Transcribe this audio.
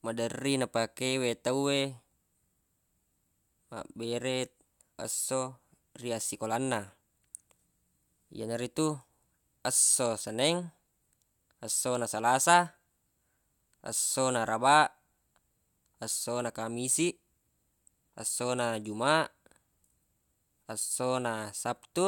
maderri napake we tawwe mabbere esso ri assikolanna yanaritu esso seneng esso na salasa esso na arabaq esso na kamisiq esso na jumaq esso na sabtu